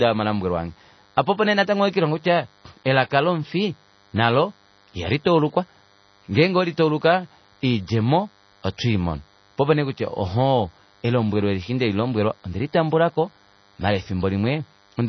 omalombwelo ange poo opo nee natango wekiilonga kutya elaka lomufi nalo ihali taulukwa ngenge oweli tauluka oidjemo oto imono poo opo nee kutya ohoo elombwelo eli eshi ndeli lombwelwa ondeli tambulako maala efimbo limwe